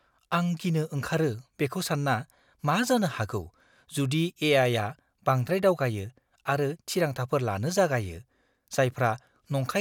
आं गिनो ओंखारो बेखौ सानना, मा जानो हागौ जुदि ए.आइ.आ बांद्राय दावगायो आरो थिरांथाफोर लानो जागायो, जायफ्रा नंखाय